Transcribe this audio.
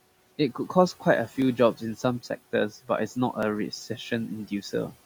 it could cost quite a few jobs in some sectors but it's not a recession inducer